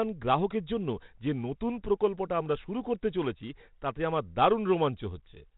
গ্রাহকের জন্য যে নতুন প্রকল্পটা আমরা শুরু করতে চলেছি, তাতে আমার দারুণ রোমাঞ্চ হচ্ছে।